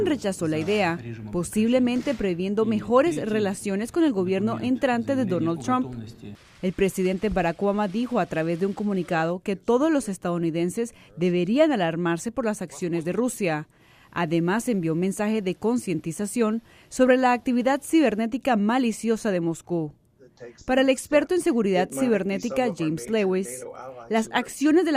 rechazó la idea, posiblemente previendo mejores relaciones con el gobierno entrante de Donald Trump. El presidente Barack Obama dijo a través de un comunicado que todos los estadounidenses deberían alarmarse por las acciones de Rusia. Además, envió un mensaje de concientización sobre la actividad cibernética maliciosa de Moscú. Para el experto en seguridad cibernética James Lewis, las acciones de la